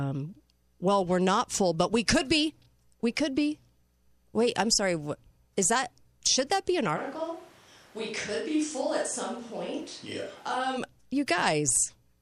um, well, we're not full, but we could be. We could be. Wait, I'm sorry. Is that, should that be an article? We could be full at some point. Yeah. Um, you guys,